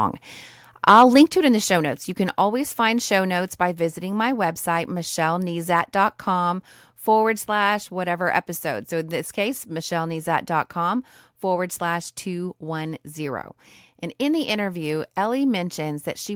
I'll link to it in the show notes. You can always find show notes by visiting my website, michellenezat.com forward slash whatever episode. So in this case, michellenezat.com forward slash 210. And in the interview, Ellie mentions that she